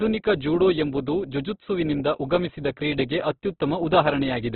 ಆಧುನಿಕ ಜೂಡೋ ಎಂಬುದು ಜುಜುತ್ಸುವಿನಿಂದ ಉಗಮಿಸಿದ ಕ್ರೀಡೆಗೆ ಅತ್ಯುತ್ತಮ ಉದಾಹರಣೆಯಾಗಿದೆ.